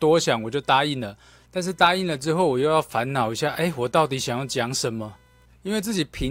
多想，我就答应了。但是答应了之后，我又要烦恼一下，哎，我到底想要讲什么？因为自己平